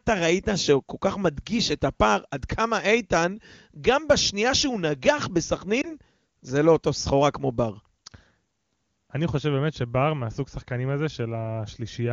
אתה ראית שכל כך מדגיש את הפער, עד כמה איתן, גם בשנייה שהוא נגח בסכנין, זה לא אותו סחורה כמו בר. אני חושב באמת שבר מהסוג שחקנים הזה של השלישייה,